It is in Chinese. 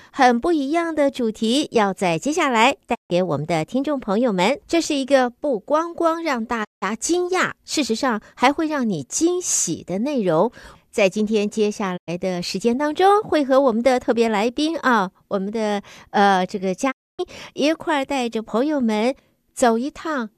很不一样的主题，要在接下来带给我们的听众朋友们。这是一个不光光让大家惊讶，事实上还会让你惊喜的内容。在今天接下来的时间当中，会和我们的特别来宾啊，我们的呃这个嘉一块带着朋友们。走一趟